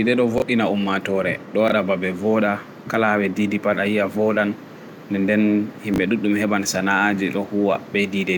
ɗiiɗe ɗo wo'iti na ummatore ɗo waɗa ɓaɓe woɗa kala ha ɓe ɗiiɗi pat ayi'a woɗa nɗen nɗen himɓe ɗuɗɗum heɓan sana'aji ɗo huwa ɓe ɗiiɗe